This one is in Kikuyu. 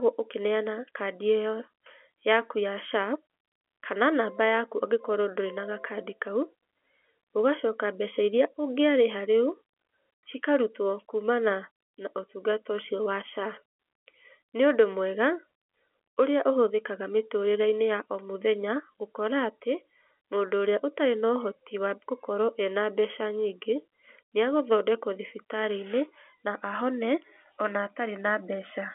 ũkĩneana kandĩ ĩyo yaku ya SHA, kana namba yaku ũngĩkorwo ndũrĩ na gakandi kau ũgacoka mbeca iria ũngĩarĩha rĩu cikarutwo kũmana na ũtungata ũcio wa SHA. Nĩ ũndũ mwega ũrĩa ũhũthĩkaga mitũrĩre-inĩ ya o mũthenya gũkora atĩ mũndũ ũrĩa ũtarĩ na ũhoti wa gũkorwo ena mbeca nyingĩ nĩ egũthondekwo thibitarĩ-inĩ na ahone ona atarĩ na mbeca.